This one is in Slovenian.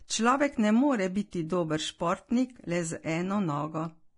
Človek ne more biti dober športnik le z eno nogo.